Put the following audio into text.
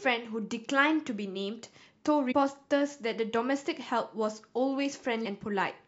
friend who declined to be named told reporters that the domestic help was always friendly and polite